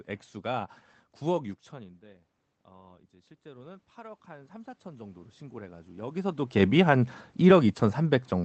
액수가 9억 6천인데 어, 이제 실제로는 8억 한 3, 4천 정도로 신고를 해가지고 여기서도 갭이 한 1억 2,300